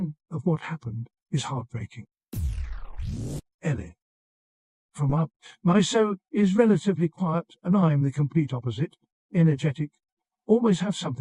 of what happened is heartbreaking. Ellie from up. My so is relatively quiet, and I'm the complete opposite, energetic, always have something